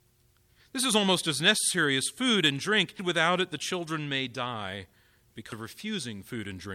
This is almost as necessary as food and drink, without it, the children may die because of refusing food and